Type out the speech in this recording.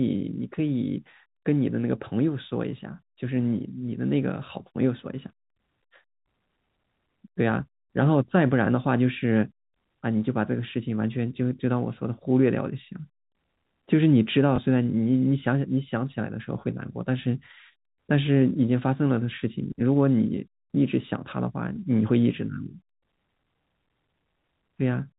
以你可以跟你的那个朋友说一下，就是你你的那个好朋友说一下，对呀，然后再不然的话，就是啊，你就把这个事情完全就就当我说的忽略掉就行了。就是你知道，虽然你你想想你想起来的时候会难过，但是但是已经发生了的事情，如果你一直想他的话，你会一直难过。对呀，